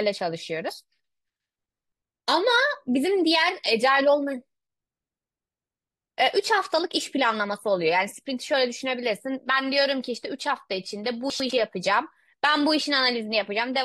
çalışıyoruz. Ama bizim diğer Agile olmayan E, Üç haftalık iş planlaması oluyor. Yani sprinti şöyle düşünebilirsin. Ben diyorum ki işte üç hafta içinde bu işi yapacağım. Ben bu işin analizini yapacağım.